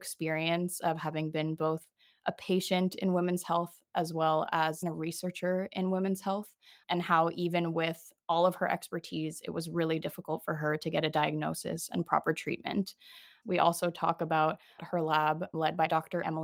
experience of having been both a patient in women's health as well as a researcher in women's health, and how even with all of her expertise, it was really difficult for her to get a diagnosis and proper treatment. We also talk about her lab led by Dr. Emily